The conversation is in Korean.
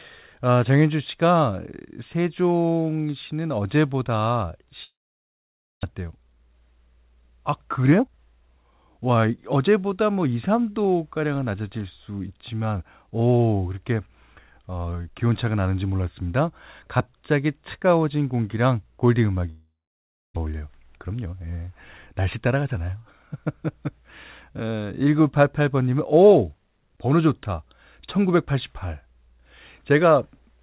아, 정현주 씨가 세종시는 어제보다 낮대요. 아, 그래요? 와, 어제보다 뭐 2, 3도가량은 낮아질 수 있지만, 오, 그렇게, 어, 기온차가 나는지 몰랐습니다. 갑자기 차가워진 공기랑 골디 음악이 어울려요. 그럼요. 예. 날씨 따라가잖아요. 에, 1988번님은, 오! 번호 좋다. 1988. 제가